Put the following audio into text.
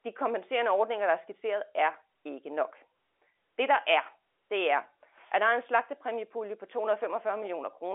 de kompenserende ordninger, der er skitseret, er ikke nok. Det der er, det er at der er en slagtepræmiepulje på 245 millioner kroner